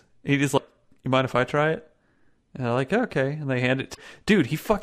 He just like, You mind if I try it? And they're like, okay. And they hand it Dude, he fucking